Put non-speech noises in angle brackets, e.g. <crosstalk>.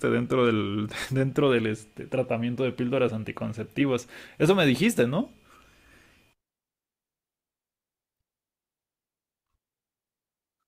dentro del, <laughs> dentro del este, tratamiento de píldoras anticonceptivas. Eso me dijiste, ¿no?